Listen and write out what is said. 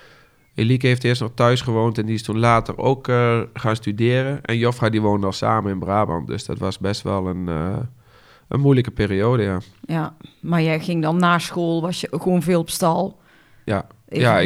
Elieke heeft eerst nog thuis gewoond en die is toen later ook gaan studeren. En Jofra die woonde al samen in Brabant. Dus dat was best wel een een moeilijke periode, ja. Ja, maar jij ging dan na school, was je gewoon veel op stal. Ja, ja ik